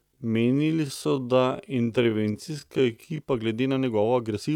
Menili so, da intervencijska ekipa glede na njegovo agresivnost